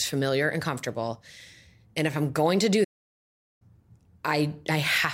familiar and comfortable. And if I'm going to do I, I have